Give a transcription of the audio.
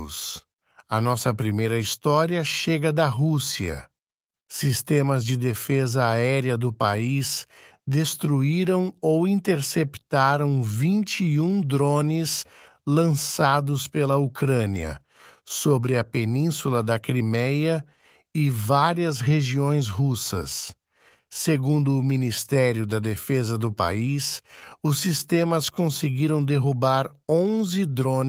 News. A nossa primeira história chega da Rússia. Sistemas de defesa aérea do país destruíram ou interceptaram 21 drones lançados pela Ucrânia sobre a península da Crimeia e várias regiões russas. Segundo o Ministério da Defesa do país, os sistemas conseguiram derrubar 11 drones